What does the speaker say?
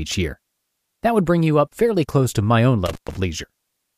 each year. That would bring you up fairly close to my own leisure.